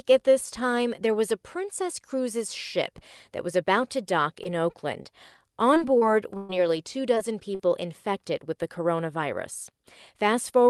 at this time, there was a Princess Cruises ship that was about to dock in Oakland. On board were nearly two dozen people infected with the coronavirus. Fast forward